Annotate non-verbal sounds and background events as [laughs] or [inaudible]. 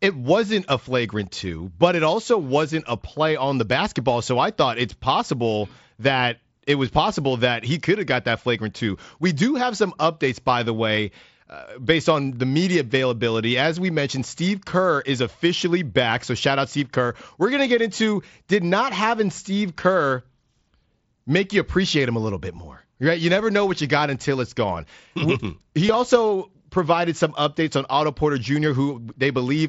it wasn't a flagrant two, but it also wasn't a play on the basketball. So I thought it's possible that it was possible that he could have got that flagrant two. We do have some updates, by the way. Uh, based on the media availability, as we mentioned, Steve Kerr is officially back. So shout out Steve Kerr. We're gonna get into did not having Steve Kerr make you appreciate him a little bit more. Right? You never know what you got until it's gone. [laughs] he also provided some updates on Otto Porter Jr., who they believe